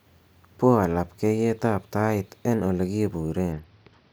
poa labkeiyet ab tait en olekiburen